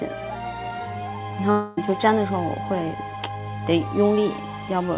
你看，们就粘的时候我会。得用力，要不